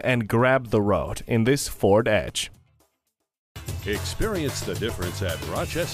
and grab the road in this Ford Edge. Experience the difference at Rochester